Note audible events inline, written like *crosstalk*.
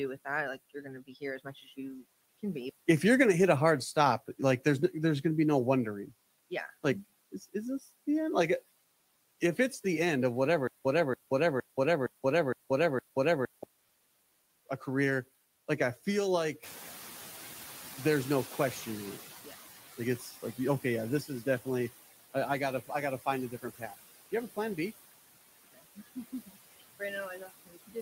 with that. Like you're going to be here as much as you can be. If you're going to hit a hard stop, like there's there's going to be no wondering. Yeah. Like is is this the end? Like if it's the end of whatever a career, like I feel like there's no question in it. Yeah. Like it's like okay, yeah, this is definitely I, I gotta I gotta find a different path. Do you have a plan B? no. *laughs* Brandon always asks me if you didn't